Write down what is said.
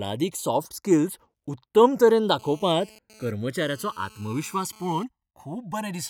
मोलादीक soft skills उत्तम तरेन दाखोवपांत कर्मचाऱ्याचो आत्मविश्वास पळोवन खूब बरें दिसलें.